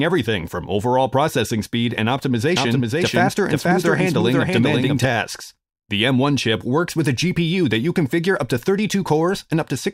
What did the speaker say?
everything from overall processing speed and optimization to faster and smoother handling of demanding tasks. The M1 chip works with a GPU that you configure up to 32 cores and up to